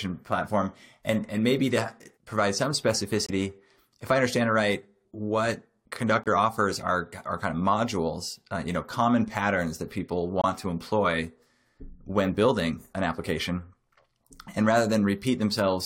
platform and and maybe to provide some specificity if i understand it right what conductor offers are are kind of modules uh, you know common patterns that people want to employ when building an application and rather than repeat themselves